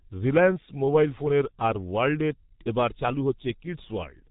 Reliance mobile ফোনের আর ওয়ার্ল্ডএ এ বার চালু হচ্ছে কিডস্ওয়ার্ল্ড